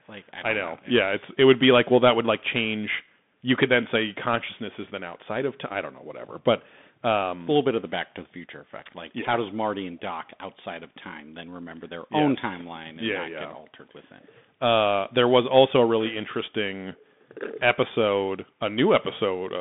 Like I, I know. know. Yeah, it's it would be like well that would like change. You could then say consciousness is then outside of time. I don't know whatever, but um, it's a little bit of the Back to the Future effect. Like yes. how does Marty and Doc outside of time then remember their own yes. timeline and yeah, not yeah. get altered within? Uh, there was also a really interesting episode, a new episode